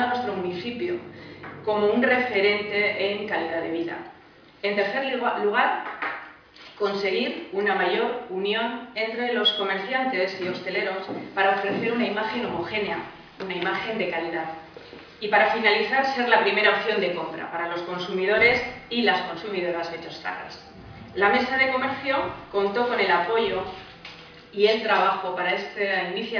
a nuestro municipio como un referente en calidad de vida. En tercer lugar, conseguir una mayor unión entre los comerciantes y hosteleros para ofrecer una imagen homogénea, una imagen de calidad. Y para finalizar, ser la primera opción de compra para los consumidores y las consumidoras de Chostarras. La mesa de comercio contó con el apoyo y el trabajo para esta